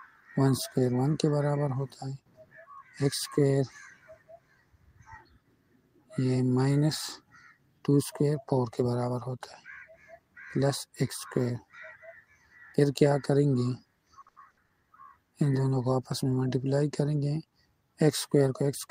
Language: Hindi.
वन स्क्वेयर वन के बराबर होता है एक्स स्क्वेयर ये माइनस टू स्क्वेयर फोर के बराबर होता है प्लस एक्स स्क्वेयर फिर क्या करेंगे इन दोनों को आपस में मल्टीप्लाई करेंगे एक्स स्क्वायर को एक्स